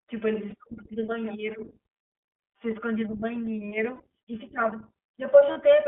Tipo, eles escondiam no banheiro se escondia no banheiro e ficava. Depois de um tempo,